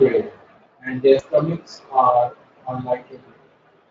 gray, and their stomachs are a lighter gray.